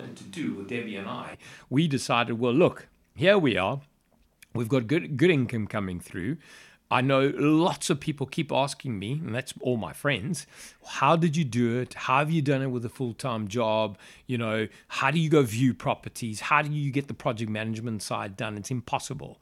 to do, with Debbie and I, we decided, well, look, here we are. We've got good, good income coming through. I know lots of people keep asking me, and that's all my friends, how did you do it? How have you done it with a full time job? You know, how do you go view properties? How do you get the project management side done? It's impossible.